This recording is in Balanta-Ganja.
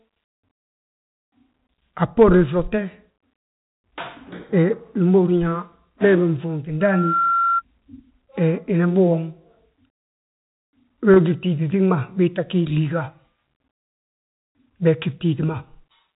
a bboorin flotte, he bima gin yaa beebi nfuunti ndaani. He inan biwom, wee gí mtíiti ŧiŋ ma, wii tta gí glíiga, bee bgí btíiti.